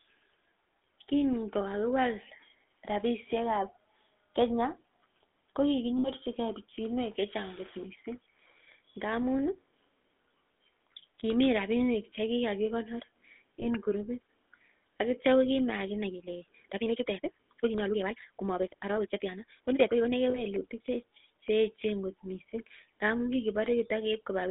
Kingewal rabishek ab kenya ko kikinyorjike bichinkwek chenga missing ngamun kimii rabinik che kikakikonorok eng (group) atyoo makinai kelee nyaluu kewal rabishek chotok kiai (group) nyoo kowaa